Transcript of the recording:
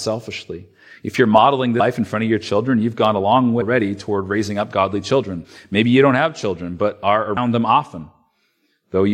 selfishly? If you're modeling this life in front of your children, you've gone a long already toward raising up godly children. Maybe you don't have children, but are around them often. Though you